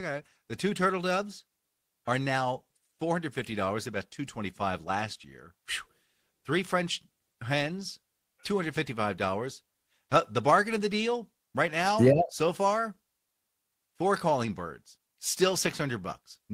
okay. The two turtle doves are now four hundred fifty dollars, about two twenty-five last year. Whew. Three French hens, two hundred fifty-five dollars. Uh, the bargain of the deal right now, yeah. so far, four calling birds, still 600 bucks.